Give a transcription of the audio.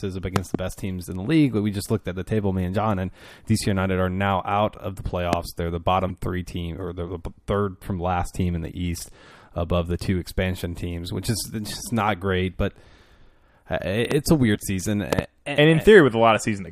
against the best teams in the league. But we just looked at the table, me and John, and DC United are now out of the playoffs. They're the bottom three team or the third from last team in the East above the two expansion teams, which is just not great. But uh, it's a weird season, and in theory, with a lot of season to